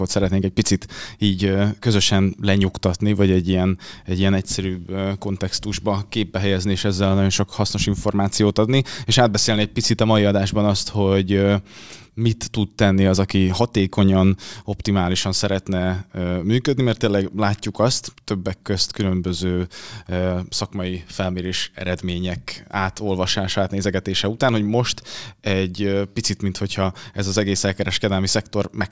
szeretnénk egy picit így közösen lenyugtatni, vagy egy ilyen, egy ilyen egyszerűbb kontextusba képbe helyezni, és ezzel nagyon sok hasznos információt adni, és átbeszélni egy picit a mai adásban azt, hogy mit tud tenni az, aki hatékonyan, optimálisan szeretne működni, mert tényleg látjuk azt, többek közt különböző szakmai felmérés eredmények átolvasását, nézegetése után, hogy most egy picit, mint hogyha ez az egész elkereskedelmi szektor